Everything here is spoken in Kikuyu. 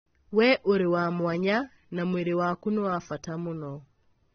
Wee ũrĩ wa mwanya, na mwĩrĩ waku nĩ wa bata mũno.